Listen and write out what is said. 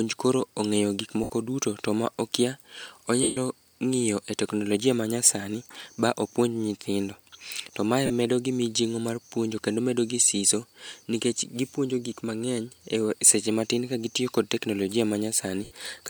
koro ong'eyo gikmoko duto to ma okia, onyalo ng'iyo e teknolojia manyasani ba opuonj nyithindo. To mae medo gi mijing'o mar puonjo kendo medogi siso nikech gipuonjo gik mang'eny e seche matin ka gitiyo kod teknolojia manyasani, ka